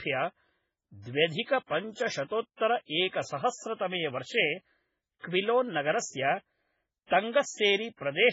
द्व्यधिकपञ्चशतोत्तरएकसहस्रतमे वर्षे क्विलोन् नगरस्य तङ्गस्सेरीप्रदेशे